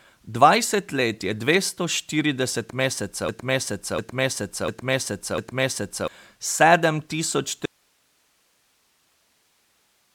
Dvajset let je dvesto štirideset mesecev, sedem tisoč petinsedemdeset